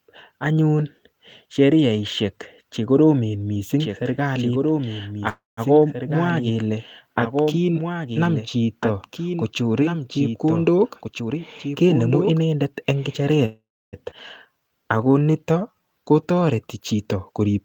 anyun sheriaishek chekoromen mising serkalit akomwa kele atkinamchi chito kochore anyun chepkondok kinemu inendet en kecheret akonitok kotoreti chito